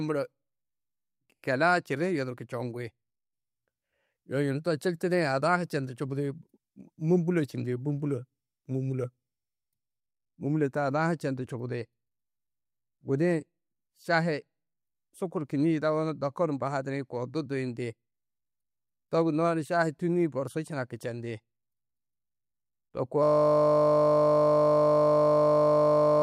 muro, kele-ã čirri hi yodurku čoŋgi. Yoo yunu to čiltidi ada-ã ha čendu čubudi mûmbulo čindi bûmbulo mûŋulo mûŋulö to ada-ã ha čendu čubudi gudi-ĩ šahi sukur kînniĩ yidawo dakur mbo hadiri ko du duyindi too gunnó ni, šahi tûnni-ĩ borsu činaki čendi to koo